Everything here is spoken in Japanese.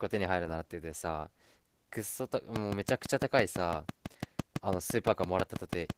個手に入るならって言ってさ、くっそた、もうめちゃくちゃ高いさ、あのスーパーカーもらったとて